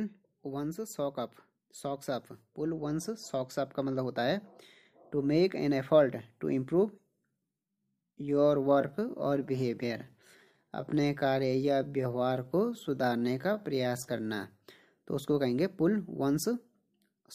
once sock up socks up pull once socks up का मतलब होता है to make an effort to improve your work और behaviour अपने कार्य या व्यवहार को सुधारने का प्रयास करना तो उसको कहेंगे पुल वंस